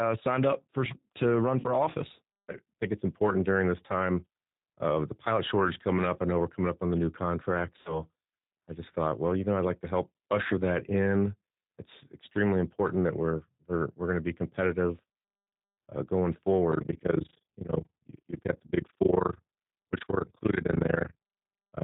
uh, signed up for to run for office. I think it's important during this time of the pilot shortage coming up. I know we're coming up on the new contract. So I just thought, well, you know, I'd like to help usher that in. It's extremely important that we're, we're, we're going to be competitive uh, going forward because you know you, have got the big four, which were included in there.